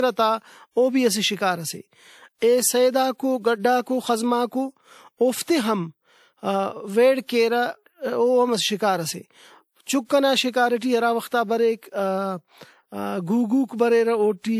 تا اوبھی اسہ شکار سے اے سیداکو گڈاکو خزماکو اوفتے ہم ویڑ کیرہ او ہم اسہ شکار سے۔ چُک ئنا شکار ئٹی ہرا وختا بریک گُوگُوک بریرہ اوٹی